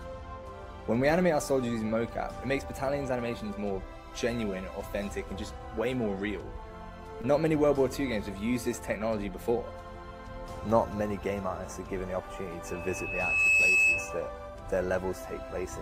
When we animate our soldiers using mocap, it makes battalions' animations more genuine, authentic, and just way more real. Not many World War II games have used this technology before, not many game artists are given the opportunity to visit the actual places that their levels take place in